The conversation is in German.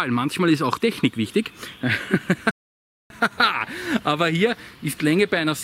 Manchmal ist auch Technik wichtig. Aber hier ist Länge bei einer